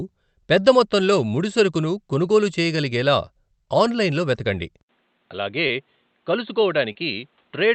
పెద్దమొత్తంలో ముడిసరుకును కొనుగోలు చేయగలిగేలా ఆన్లైన్లో వెతకండి, అలాగే కలుసుకోవడానికి ట్రేడ్ షోలకు